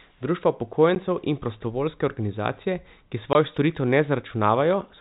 Društva upokojencev in prostovoljske organizacije, ki svojih storitev ne zaračunavajo,